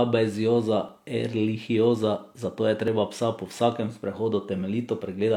babezioza in erlihioza, zato je treba psa po vsakem sprehodu temeljito pregledati